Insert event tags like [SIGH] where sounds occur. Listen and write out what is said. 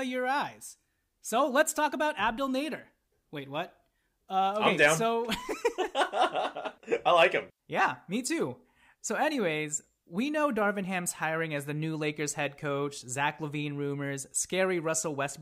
your eyes. So let's talk about Abdel Nader. Wait, what? Uh, okay, I'm down. So [LAUGHS] I like him. Yeah, me too. So, anyways, we know Darvin Ham's hiring as the new Lakers head coach, Zach LaVine rumors, scary Russell Westbrook